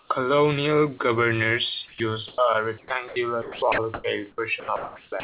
Colonial governors used a rectangular swallow-tailed version of this flag.